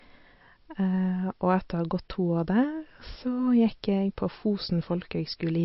Og etter å ha gått to år der så gikk jeg på Fosen Folkehøgskole